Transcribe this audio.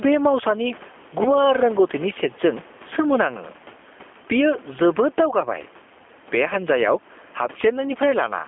बे मावसानि गुवार रोंग'थिनि सेटजों सोमोनाङो-बियो जोबोद दावगाबाय, बे हान्जायाव हाबजेननायनिफ्राय लाना!